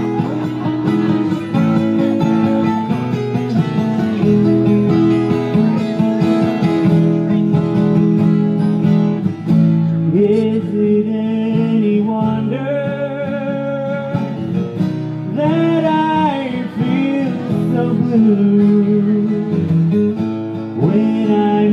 Hallelujah. Ừ.